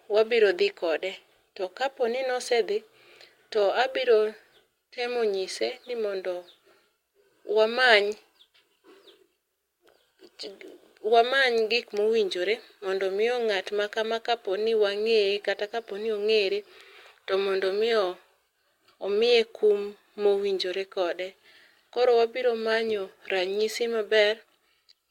wabiro dhi kode, to ka po ni ne osedhi to abiro temo ng'ise ni mondo wamany wamany gik ma owinjore mondo mi ng'at ma kama k po ni wang'eye kata ka po ni ong'ere to mondo mi omiye kum ma owinjore kode. Koro wabiro manyo ranyisi ma ber ma